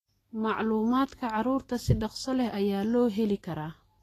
Macluumaadka carruurta si dhakhso leh ayaa loo heli karaa.